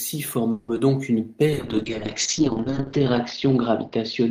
forment donc une paire de galaxie en interaction gravitationnelle.